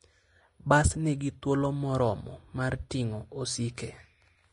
Bas nigi thuolo moromo mar ting'o osike.